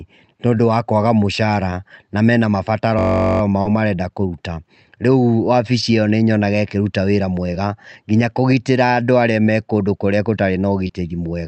nĩ tondũ wa kwaga mũcara na mena mabataro mao marenda kũruta rĩu wabici icio nĩnyonaga ĩkĩruta wĩra mwega nginya kũgitĩra andũ arĩa me kũrĩa gũtarĩ na ũgitĩri mwega